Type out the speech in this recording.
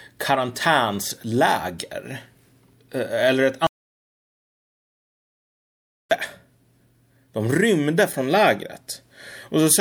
karantänsläger. Eh, eller ett De rymde från lägret. Och så